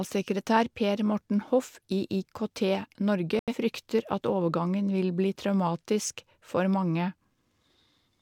Generalsekretær Per Morten Hoff i IKT-Norge frykter at overgangen vil bli traumatisk for mange.